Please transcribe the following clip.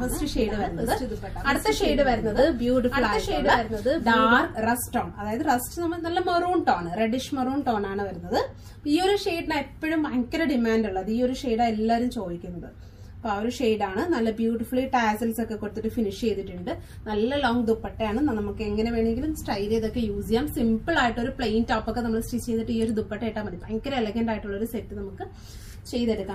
ആണ് ഇതാണ് first dupatta first shade വരുന്നത് അടുത്ത ഷെയ്ഡ് വരുന്നത് ബ്യൂട്ടിഫുൾ ആയിട്ടുള്ള ഡാർക്ക് റസ്റ്റ് ടോൺ അതായത് റസ്റ്റ് നമ്മൾ നല്ല maroon tone reddish maroon tone ആണ് വരുന്നത് ഈ ഒരു ഷെയ്ഡിന് എപ്പോഴും ഭയങ്കര ഡിമാൻഡ് ഉള്ളത് ഈ ഒരു ഷെയ്ഡാണ് എല്ലാവരും ചോദിക്കുന്നത് അപ്പോൾ ആ ഒരു ഷെയ്ഡാണ് നല്ല ബ്യൂട്ടിഫുള്ളി ടാസൽസ് ഒക്കെ കൊടുത്തിട്ട് ഫിനിഷ് ചെയ്തിട്ടുണ്ട് നല്ല ലോങ് ദുപ്പട്ടയാണ് നമുക്ക് എങ്ങനെ വേണമെങ്കിലും സ്റ്റൈൽ ചെയ്തൊക്കെ യൂസ് ചെയ്യാം സിമ്പിൾ ആയിട്ട് ഒരു പ്ലെയിൻ ടോപ്പൊക്കെ നമ്മൾ സ്റ്റിച്ച് ചെയ്തിട്ട് ഈ ഒരു ദുപ്പട്ട ഇട്ടാൽ മതി ഭയങ്കര എലഗൻ്റ് ഒരു സെറ്റ് നമുക്ക് ചെയ്തെടുക്കാൻ